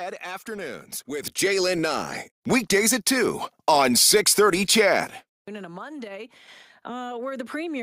Afternoons with Jalen Nye. Weekdays at 2 on 6.30 CHED. And a Monday uh, where the premier,